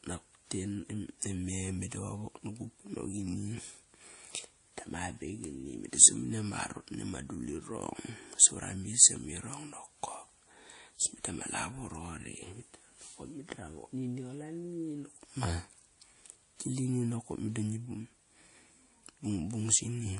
nak pat e, mem meda va qa wok nu gu ponok ini. Dama abeqini meda samani ama arot nani ama dulirong. Savara ma isam irong nokop. Sa meda ma lavo rogori. Meda ga wok nini qalani nakop ma gilini nokop mada ngi bung bung sini.